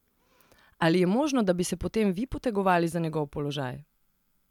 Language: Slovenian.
Ali je možno, da bi se potem vi potegovali za njegov položaj?